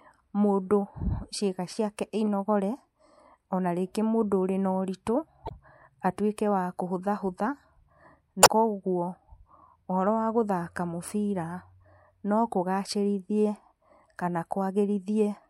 mũndũ ciĩga ciake inogore, ona rĩngĩ mũndũ ũrĩ na ũritũ atuĩke wa kũhũthahũtha koguo ũhoro wa gũthaka mũbira no kũgacĩrithie kana kwagĩrithie